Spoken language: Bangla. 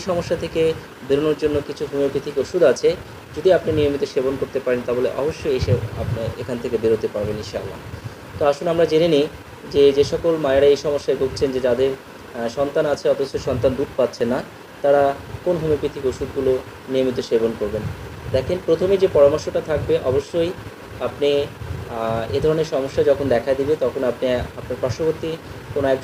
সমস্যা থেকে বেরোনোর জন্য কিছু হোমিওপ্যাথিক ওষুধ আছে যদি আপনি নিয়মিত সেবন করতে পারেন তাহলে অবশ্যই এসে আপনি এখান থেকে বেরোতে পারবেন ইনশাআল্লাহ তো আসুন আমরা জেনে নিই যে যে সকল মায়েরা এই সমস্যায় ভুগছেন যে যাদের সন্তান আছে অথচ সন্তান দুধ পাচ্ছে না তারা কোন হোমিওপ্যাথিক ওষুধগুলো নিয়মিত সেবন করবেন দেখেন প্রথমে যে পরামর্শটা থাকবে অবশ্যই আপনি এ ধরনের সমস্যা যখন দেখা দিবে তখন আপনি আপনার পার্শ্ববর্তী কোনো একজন